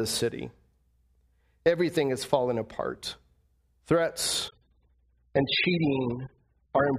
the city. Everything is fallen apart. Threats and cheating are